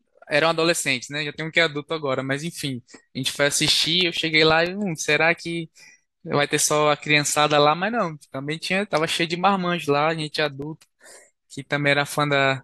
eram adolescentes, né? Já tem um que é adulto agora, mas enfim, a gente foi assistir, eu cheguei lá e, hum, será que Vai ter só a criançada lá, mas não. Também tinha, tava cheio de marmanjos lá, gente adulta, que também era fã da,